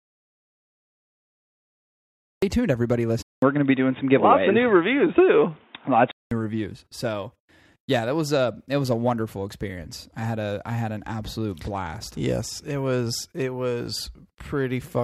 stay tuned, everybody listening. We're going to be doing some giveaways. Lots of new reviews, too. Lots of new reviews. So. Yeah, that was a it was a wonderful experience. I had a I had an absolute blast. Yes, it was it was pretty